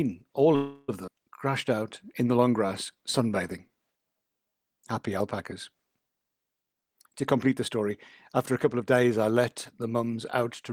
mean all of them, crashed out in the long grass sunbathing. Happy alpacas. To complete the story, after a couple of days, I let the mums out to